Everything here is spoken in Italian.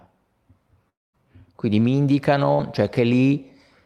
Quindi mi indicano cioè, che lì